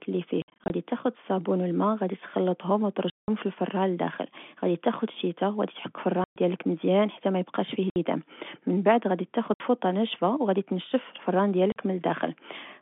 لي فيه، غدي تاخد الصبون والما، غدي تخلطهوم وترشهم في الفران الداخل، غدي تاخد شيتا وغدي تحك الفران ديالك مزيان حتى ميبقاش فيه لدام، من بعد غدي تاخد فوطة ناشفة وغدي تنشف الفران ديالك من الداخل،